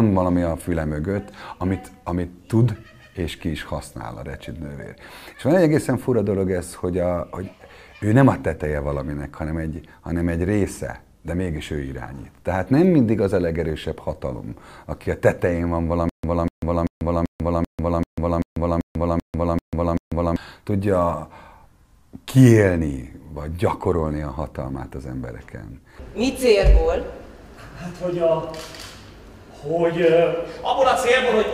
van valami a füle mögött, amit, amit tud és ki is használ a nővér. És van egy egészen fura dolog ez, hogy, a, hogy ő nem a teteje valaminek, hanem egy, hanem egy része de mégis ő irányít. Tehát nem mindig az a legerősebb hatalom, aki a tetején van valaminek, tudja kiélni, vagy gyakorolni a hatalmát az embereken. Mi célból? Hát, hogy a hogy uh, abból a célból, hogy